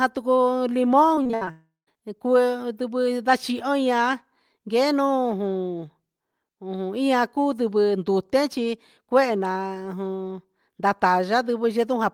ja tuu cuu limn a cuu ticuii chiho ian guee nuun ian cuu ndivɨ ndute chi cuehe naa ndarta nda yivɨ yee ndu